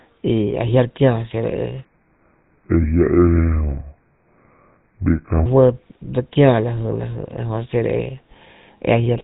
i jia’ re kiää xiro a jia’ ǿ je jö bii kajuy dse kiää lajy e jö xi e ajia’ re